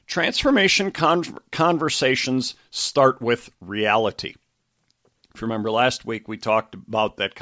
Transformation con- conversations start with reality. If you remember last week, we talked about that